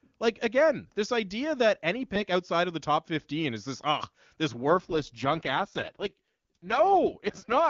Like again, this idea that any pick outside of the top 15 is this ah, this worthless junk asset. Like no, it's not.